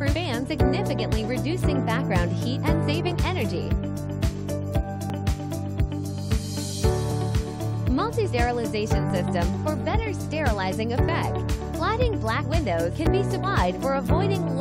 fan significantly reducing background heat and saving energy. Multi-sterilization system for better sterilizing effect. Sliding black windows can be supplied for avoiding